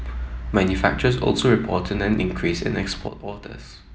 manufacturers also reported an increase in export orders